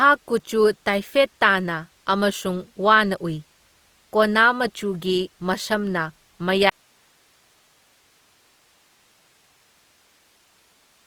ꯀꯨꯆꯨ ꯇꯥꯏꯐꯦꯠ ꯇꯥꯅ ꯑꯃꯁꯨꯡ ꯋꯥꯅ ꯎꯏ, ꯀꯣꯟꯅꯥ ꯃꯆꯨꯒꯤ ꯃꯁꯝꯅ ꯃꯌꯥꯏꯗꯒꯤ